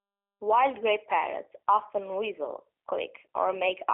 Wild grey parrots often whistle, click, or make